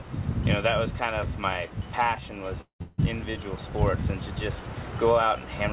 you know that was kind of my passion was individual sports and to just go out and hammer